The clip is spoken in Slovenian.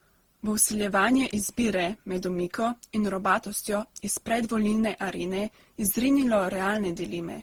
Bo vsiljevanje izbire med omiko in robatostjo iz predvolilne arene izrinilo realne dileme,